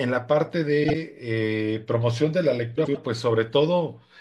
en la parte de eh, promoción de la lectura, pues sobre todo